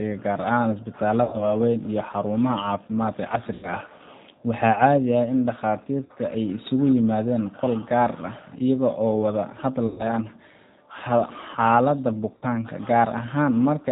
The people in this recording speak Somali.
gaar ahaan isbitaallada waaweyn iyo xarumaha caafimaad ee casriga ah. Waxaa caadi ah in dhakhaatiirta ay isugu yimaadaan qol gaar ah si ay uga wada hadlaan xaaladda bukaanka, gaar ahaan marka